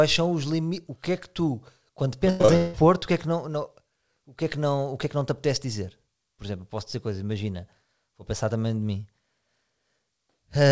são os limites? O que é que tu, quando pensas Agora. em esporte, o que é que não, não, o que é que não, o que é que não te apetece dizer? Por exemplo, posso dizer coisas, imagina, vou pensar também de mim.